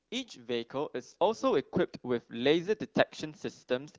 each vehicle is also equipped with laser detection systems